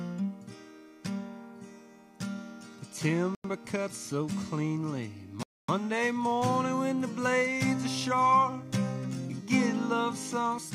timber cut so cleanly. Monday morning when the blades are sharp, you get love song